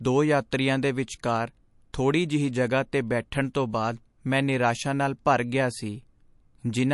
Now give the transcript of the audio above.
ਦੋ ਯਾਤਰੀਆਂ ਦੇ ਵਿਚਕਾਰ ਥੋੜੀ ਜਿਹੀ ਜਗ੍ਹਾ 'ਤੇ ਬੈਠਣ ਤੋਂ ਬਾਅਦ ਮੈਂ ਨਿਰਾਸ਼ਾ ਨਾਲ ਭਰ ਗਿਆ ਸੀ ਜਿਨ੍ਹਾਂ